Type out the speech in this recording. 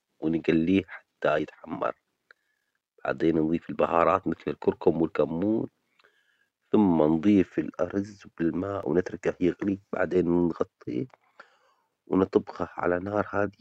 ونقجيه حتى يتحمر، بعدين نضيف البهارات مثل الكركم والكمون، ثم نضيف الأرز للماء ونتركه يغلي، وبعدين نغطيه ونطبخه على نار هادئة